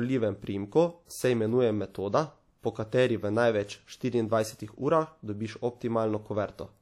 izgovorljivem priimku se imenuje metoda, po kateri v največ štiriindvajsetih urah dobiš optimalno kuverto.